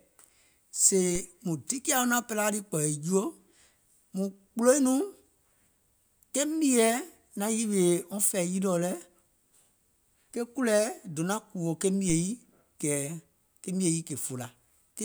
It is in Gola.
sèè mùŋ dikiȧ naȧŋ pela lii kpɔ̀ è juo, mùŋ kpùloìŋ nɔŋ, ke mìèɛ naŋ yìwìè wɔŋ fɛ̀ì yilìɔ lɛ̀, ke kùlɛ̀ɛ donȧŋ kùwò ke mìè yii kɛ̀ ke mìè yii kè fòlȧ, ke